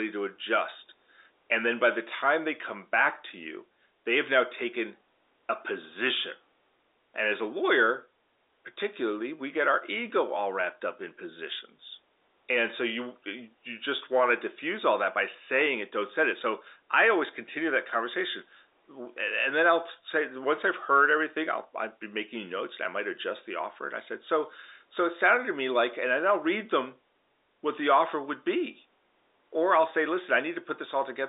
to adjust and then by the time they come back to you they have now taken a position and as a lawyer particularly, we get our ego all wrapped up in positions. And so you you just want to diffuse all that by saying it, don't say it. So I always continue that conversation. And then I'll say once I've heard everything, I'll I'd be making notes and I might adjust the offer. And I said, so so it sounded to me like, and then I'll read them what the offer would be. Or I'll say, listen, I need to put this all together.